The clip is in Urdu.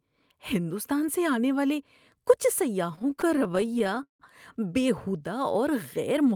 ہندوستان سے آنے والے کچھ سیاحوں کا رویہ بیہودہ اور غیر